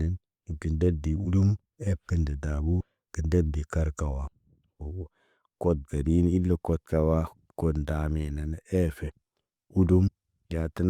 Tənda de ɓuliɲ, eb kə nda dabu. Kənda de karkawa, awo. Kot benini ile kot kawa, kot ndame nane efe. Hudum, yatu